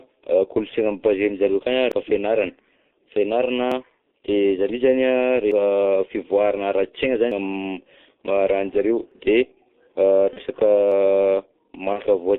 kolonsaina mi-baser amy zareo akagny an resaka fianarana, fianarana de zany hoe zany an resaka fivoarana ara-saina zany tena maharaha anjareo, de resaka marque